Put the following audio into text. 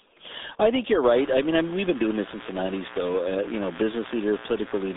I think you're right. I mean, I mean we've been doing this since the 90s, though. Uh, you know, business leaders, political